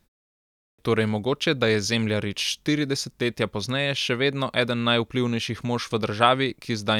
torej mogoče, da je Zemljarič štiri desetletja pozneje še vedno eden najvplivnejših mož v državi, ki zdaj